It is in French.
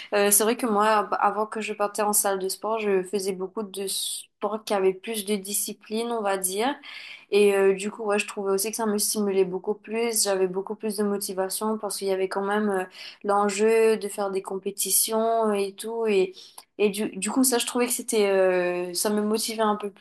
Euh, c'est vrai que moi, ab- avant que je partais en salle de sport, je faisais beaucoup de sports qui avaient plus de discipline, on va dire. Et euh, du coup, ouais, je trouvais aussi que ça me stimulait beaucoup plus. J'avais beaucoup plus de motivation parce qu'il y avait quand même euh, l'enjeu de faire des compétitions et tout. Et, et du, du coup, ça, je trouvais que c'était, euh, ça me motivait un peu